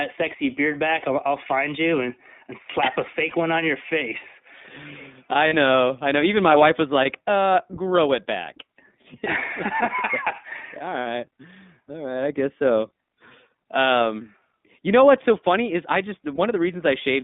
that sexy beard back, I'll, I'll find you and, and slap a fake one on your face. I know, I know. Even my wife was like, "Uh, grow it back." all right. All right. I guess so. Um, you know what's so funny is I just one of the reasons I shaved